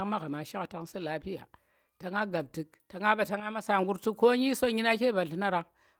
maghammang shaktang su̱ lapiya dong ta nga gap tu̱k ta nga ɓa taga masa ngu̱r tu̱k ko nyi sooni na ke ba nllu̱nara